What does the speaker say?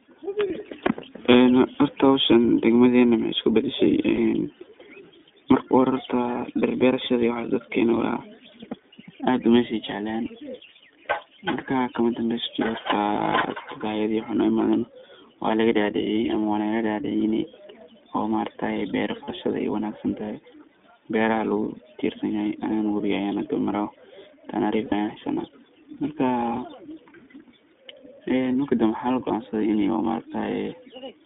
Horta howshan degmadena waxey isku badashe oo dadkena dhul berashada aad umeey si jeclen. Marka kama danbeysadhi horto hayada iyo waxa aa ino imaden walaga dadicine mise wey naga dadiciyen. Iney beera berashada aay wanagsan tahay oo wabi nagarab maro oo aad u wanagsantahay ,marka waxa la goan saday ini berahaa